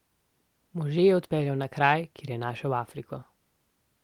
Može je odpeljal na kraj, kjer je našel Afriko.